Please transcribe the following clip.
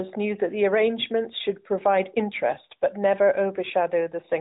knew that the arrangements should provide interest, but never overshadow the